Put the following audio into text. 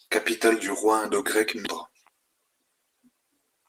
capitale du roi indo-grec Ménandre.